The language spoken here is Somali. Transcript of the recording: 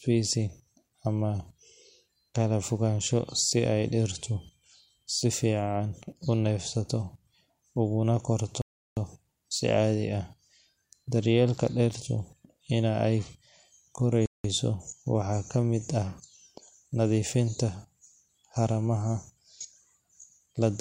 spacing ama kala-fogaansho si ay dhirtu si fiican u neefsato uguna korto si caadi ah. Daryeelka dirta inta ay korayso waxa ka mid ah nadiifinta haramaha, la